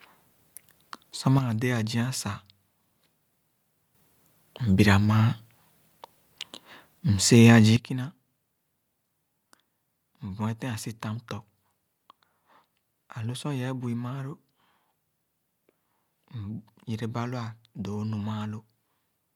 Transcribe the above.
Sor mãã dea zia sah mbira mããn, msẽẽ-a zii ikina, mbuetẽn a sitam tɔ. Ãhu sor i-yee bu-i maaló, myereba lo àdõõ nu maaló,